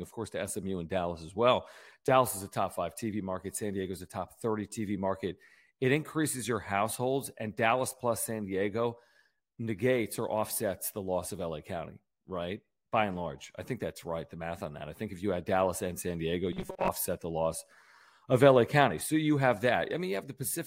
of course, to SMU and Dallas as well. Dallas is a top five TV market, San Diego is a top 30 TV market. It increases your households, and Dallas plus San Diego negates or offsets the loss of LA County, right? By and large, I think that's right. The math on that. I think if you add Dallas and San Diego, you've offset the loss of LA County. So you have that. I mean, you have the Pacific